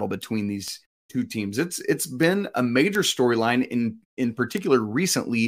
between these two teams. It's it's been a major storyline in in particular recently